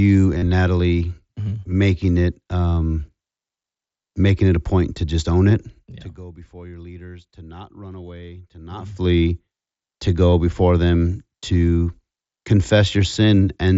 you and Natalie mm-hmm. making it um, making it a point to just own it, yeah. to go before your leaders, to not run away, to not mm-hmm. flee, to go before them, to confess your sin and